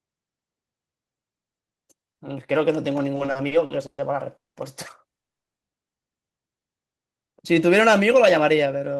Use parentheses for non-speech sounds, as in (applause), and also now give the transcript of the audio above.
Mm, Creo que no tengo ningún amigo que sepa la respuesta. (laughs) Si tuviera un amigo lo llamaría, pero...